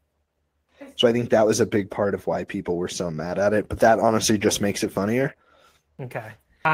So I think that was a big part of why people were so mad at it. But that honestly just makes it funnier. Okay.